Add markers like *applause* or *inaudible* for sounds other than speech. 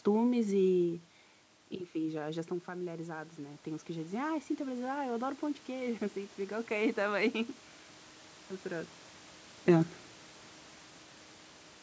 costumes e, enfim, já, já estão familiarizados, né? Tem uns que já dizem, ah, sinto brasileiro, ah, eu adoro pão de queijo. *laughs* Assim, tu fica, ok, tá bem. *laughs* Misturado. É.